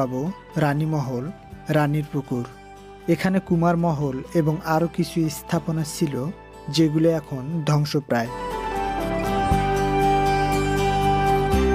পাব রানীমহল রানীর পুকুর এখানে কুমার মহল এবং আরও কিছু স্থাপনা ছিল যেগুলো এখন ধ্বংসপ্রায়